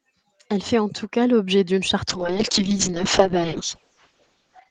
Elle fait en tout cas l'objet d'une charte royale qui vise neuf abbayes.